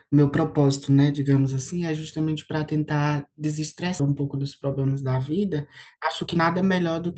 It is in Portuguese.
o meu propósito, né, digamos assim, é justamente para tentar desestressar, um pouco dos problemas da vida. Acho que nada melhor do